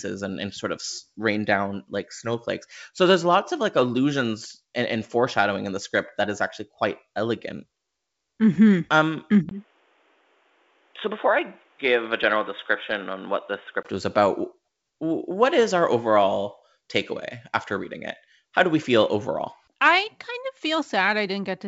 pieces and, and sort of rain down like snowflakes. So there's lots of like allusions and, and foreshadowing in the script that is actually quite elegant. Mm-hmm. Um, mm-hmm. So before I give a general description on what the script was about, what is our overall takeaway after reading it? How do we feel overall? I kind of feel sad I didn't get to